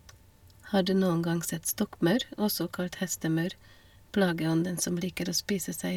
Har du noen gang sett stokkmaur, også kalt hestemaur, plageånden som liker å spise seg